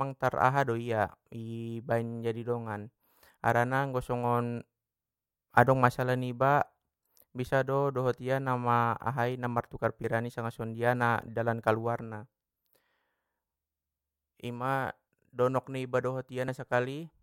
taraha do ia i baen jadi dongan, harana anggo songon, adong masalah niba bisa do dohot ia na ma- ahai na martukar pikiran i sanga songondiana dalan kaluarna. Ima donok niba dohot ia nasakali?